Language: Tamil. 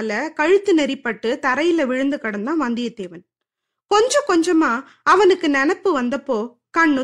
கழுத்து நெறிப்பட்டு தரையில விழுந்து கிடந்தான் வந்தியத்தேவன் கொஞ்சம் கொஞ்சமா அவனுக்கு நினப்பு வந்தப்போ கண்ணு